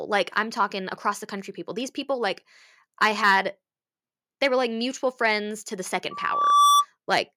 Like, I'm talking across the country people. These people, like, I had, they were like mutual friends to the second power. Like,